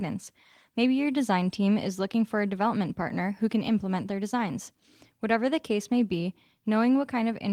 guidance? Maybe your design team is looking for a development partner who can implement their designs. Whatever the case may be, Knowing what kind of